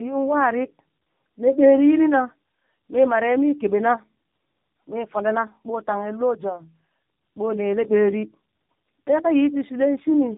yin wari nee berii yilina mii maree mii kebe yo yumi kako yin waari ne ɓeeri yili na mii mare mi keɓe na, mi folena ɓoo tanghe loo jwaa booh nelee ɓerii ɓee ka yitii shule shi mii